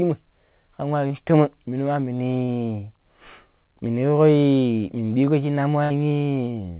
ƙan nwa yung tumon minanu min ɗirgo shinna mu an